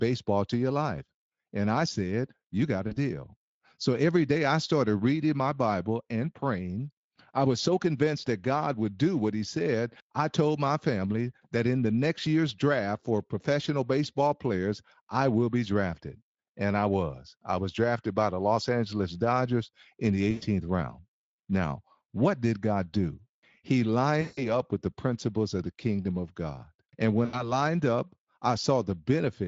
baseball to your life. And I said, You got deal. So every day I started reading my Bible and praying. I was so convinced that God would do what he said, I told my family that in the next year's draft for professional baseball players, I will be drafted. And I was. I was drafted by the Los Angeles Dodgers in the 18th round. Now, what did God do? He lined up with the principles of the kingdom of God. And when lined up, I saw the benefits